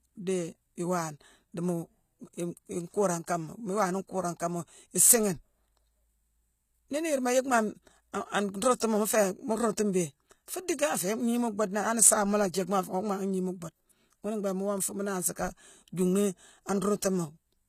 dii iwaane, diimu-i-i-ikuurakama. Mii iwaane nkuurakama isiighine. Niirma yick an-an nruundutuma mu féé mu ruundutu mbéé, fuu dick aféé gnii mu bhuudena. Ani saama loo-a jickmo-afé-awoo mhaaghé gnii mhu bhuudena. Ghuna mbhké mu wongfu mu nanghsi ka juunni an nruundutuma,